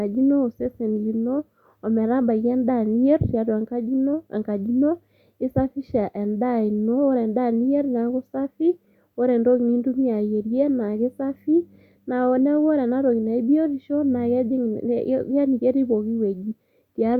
enkaji ino ,osesen lino, ometabaiki endaa niyier tiatua enkaji ino, nisafisha endaa ino, ore endaa niyier neaku safi , ore entoki nintumia ayierie naa kisafi .Niaku ore ena toki naji biotisho yani ketii pooki wueji ,tiatua,